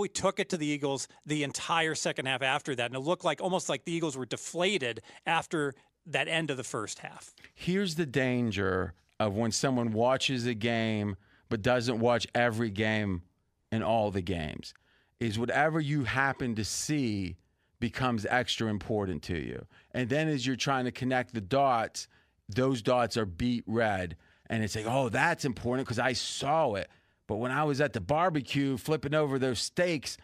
took it to the Eagles the entire second half after that, and it looked like almost like the Eagles were deflated after that end of the first half. Here's the danger of when someone watches a game but doesn't watch every game and all the games is whatever you happen to see becomes extra important to you. And then as you're trying to connect the dots, those dots are beat red. And it's like, oh, that's important because I saw it. But when I was at the barbecue flipping over those steaks,